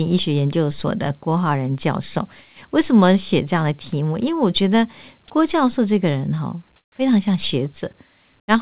医学研究所的郭浩仁教授。为什么写这样的题目？因为我觉得郭教授这个人哈，非常像学者，然